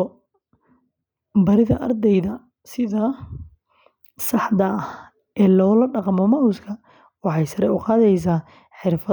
Barida ardayda sida saxda ah ee loola dhaqmo mouse-ka waxay sare u qaadaysaa